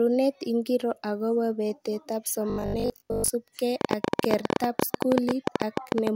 Kabarunet ingiro akobo betetab somanet kosubke ak kertaab skuli ak